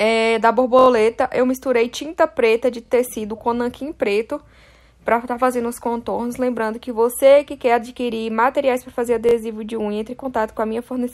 é, da borboleta, eu misturei tinta preta de tecido com nanquim preto para estar tá fazendo os contornos. Lembrando que você que quer adquirir materiais para fazer adesivo de unha, entre em contato com a minha